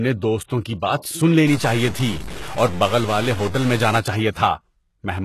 دوستوں کی بات سن لینی چاہیے تھی اور بغل والے ہوٹل میں جانا چاہیے تھا۔